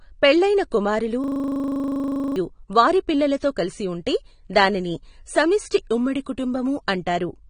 పెళ్ళైన కుమారులు మరియు వారి పిల్లలతో కలసి ఉంటే దానిని సమిష్టి ఉమ్మడి కుటుంబము అంటారు.